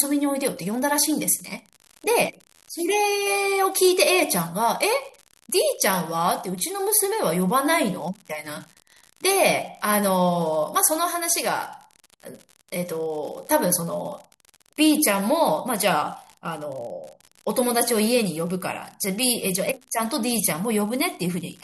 びにおいでよって呼んだらしいんですね。で、それを聞いて A ちゃんが、え D ちゃんはって、うちの娘は呼ばないのみたいな。で、あのーまあ、その話が、えっと、多分その、B ちゃんも、まあ、じゃあ、あのーお友達を家に呼ぶから、じゃあ B、え、じゃあ A ちゃんと D ちゃんも呼ぶねっていうふうに、